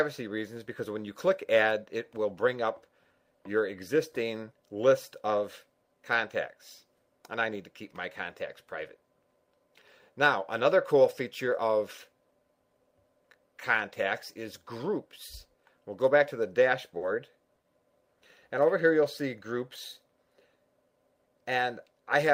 privacy reasons because when you click add it will bring up your existing list of contacts and I need to keep my contacts private. Now another cool feature of contacts is groups. We'll go back to the dashboard and over here you'll see groups. And I have